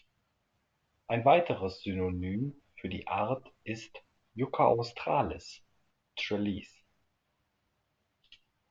Ein weiteres Synonym für die Art ist "Yucca australis" Trelease.